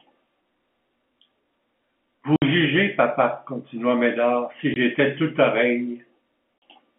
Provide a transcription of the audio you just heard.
«, Vous jugez, papa, continua Médor, si j'étais tout oreilles.